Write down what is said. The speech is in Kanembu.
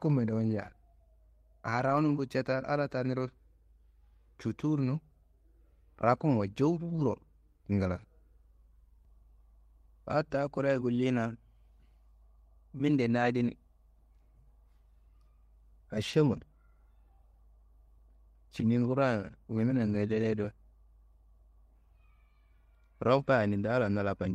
do yiyia, a ranumbu ca ta Allayi ta niro cutuwunu, rakumuwa jowuro ngla. A ta koreye gulliyina, minde na adin, ašemma cine ngura, Ñamenan da dayei rompoya n daala n na la- n